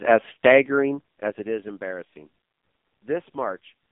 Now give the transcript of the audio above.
as staggering as it is embarrassing. This March